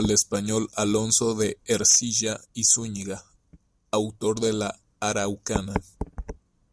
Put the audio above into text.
al español Alonso de Ercilla y Zúñiga, autor de La Araucana.